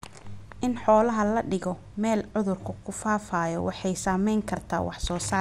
In xoolaha la dhigo meel cudurku ku faafayo waxay saamayn kartaa wax soo